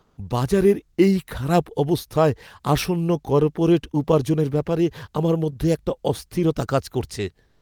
বাজারের এই খারাপ অবস্থায় আসন্ন কর্পোরেট উপার্জনের ব্যাপারে আমার মধ্যে একটা অস্থিরতা কাজ করছে।